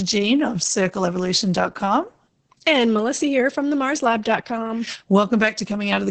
Jean of CircleEvolution.com. And Melissa here from the MarsLab.com. Welcome back to Coming Out of the